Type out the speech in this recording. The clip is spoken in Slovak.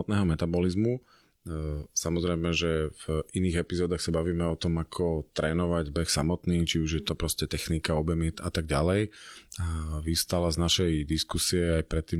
metabolizmu. Eh, samozrejme, že v iných epizódach sa bavíme o tom, ako trénovať beh samotný, či už je to proste technika, objemy a tak ďalej. Vystala z našej diskusie aj predtým,